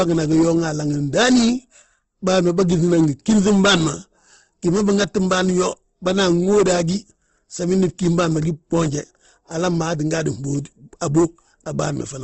bagina yooŋ alama ndaani, bân ma bâgínŧina ngi ginŧin bâan ma, gima biŋati ban yo bânan wóoda a ggí samindi bgím bâan ma gí bboonje, alam ma atingaade mbóoti, abów a bân ma fana,